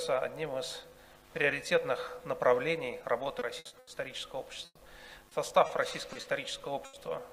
одним из приоритетных направлений работы Российского исторического общества. В состав Российского исторического общества